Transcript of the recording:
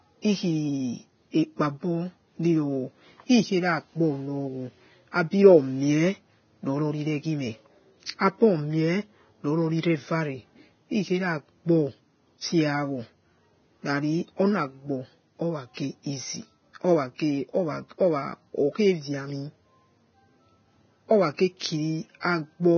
Ikhi- ikhiekpabo niro ikheragbonowo abi nomie rororireghime abomie rorori revare ikhergbofiawo rari onagbo oraghe easy owa owa okheviami oraghekiri